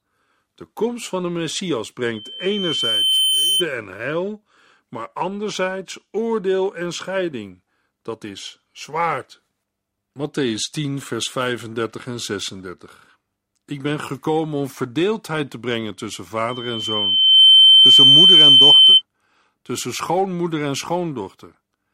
De komst van de Messias brengt enerzijds vrede en heil, maar anderzijds oordeel en scheiding, dat is zwaard. Matthäus 10, vers 35 en 36. Ik ben gekomen om verdeeldheid te brengen tussen vader en zoon, tussen moeder en dochter, tussen schoonmoeder en schoondochter.